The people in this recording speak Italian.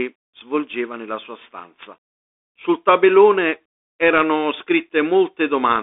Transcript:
svolgeva nella sua stanza. Sul tabellone erano scritte molte domande